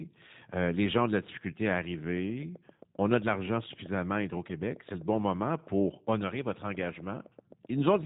euh, les gens ont de la difficulté à arriver, on a de l'argent suffisamment à Hydro-Québec, c'est le bon moment pour honorer votre engagement. Ils nous ont dit